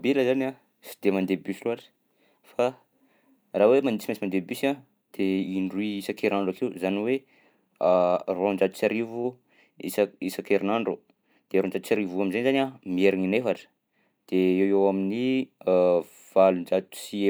tômôbila zany a sy de mandeha bus loatra fa raha hoe ma- tsy maintsy mandeha bus a de indroy isan-kerinandro akeo zany hoe roanjato sy arivo isan- isan-kerin'andro de roanjato sy arivo io am'zay zany a miherigna inefatra de eo ho eo amin'ny valonjato sy